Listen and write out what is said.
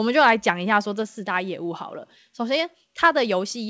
们就来讲一下说这四大业务好了。首先，它的游戏